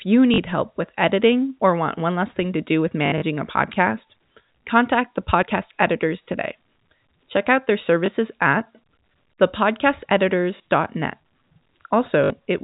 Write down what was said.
you need help with editing or want one less thing to do with managing a podcast, contact the podcast editors today. Check out their services at thepodcasteditors.net. Also, it